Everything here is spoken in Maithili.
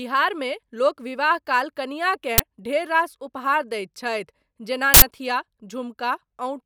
बिहारमे लोक विवाह काल कनियाकेँ ढेर रास उपहार दैत छथि जेना नथिया, झुमका, अँउठी